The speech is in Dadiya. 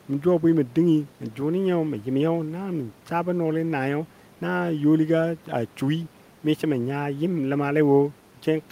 jʊ bwɨ mə dəng mə jʊnɨ nyo mə yɨmi namə sabɔ nɔɔli nai na youli gɔ a sui misɔ mə nya ləma lewo sai